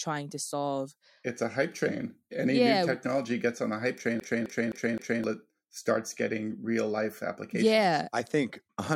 trying to solve. It's a hype train. Any yeah. new technology gets on the hype train it starts getting real life applications. Yeah. I think